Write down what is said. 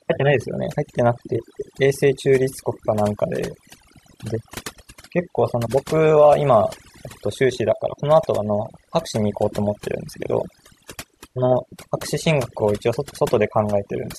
入ってないですよね。入ってなくて、永世中立国かなんかで、で、結構その僕は今、えっと、修士だから、この後あの、博士に行こうと思ってるんですけど、その博士進学を一応そ外で考えてるんです